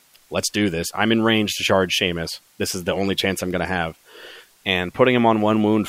let's do this. I'm in range to charge Seamus. This is the only chance I'm going to have and putting him on one wound